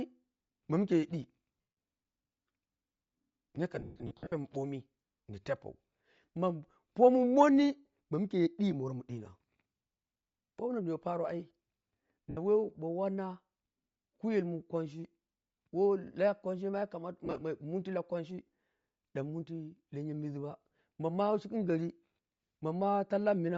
ma mikeyi ɗhi ne kam ni teppema ɓhomi ni teppou ma pomun monni mamike yeh ɗhi mu woru mu ɗhina ko mundayi pero ai whe ɓho wanna kuyelmun kwacha whe la kwanchi yakamata ma munti la kwanchi dan mun ti lenya mizɓa ma mau cikin gari mom ah talla mina